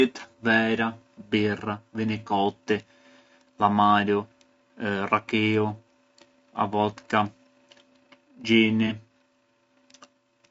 vera, birra, vinikoti, l’amaru, rakiu, a vodka, xhini,